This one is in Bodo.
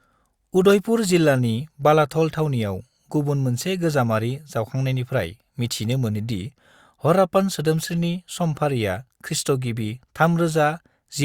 उदयपुर जिल्लानि बालाथल थावनियाव गुबुन मोनसे गोजामारि जावखांनायनिफ्राय मिथिनो मोनो दि हार्रापान सोदोमस्रिनि समफारिया खृ.गिबि 3000-1500